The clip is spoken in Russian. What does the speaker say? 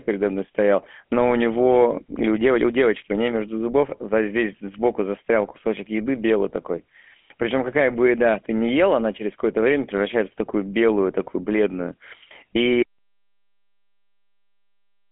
передо мной стоял, но у него, или у, дев, у девочки, у нее между зубов, здесь сбоку застрял кусочек еды белый такой. Причем какая бы еда ты не ела, она через какое-то время превращается в такую белую, такую бледную. И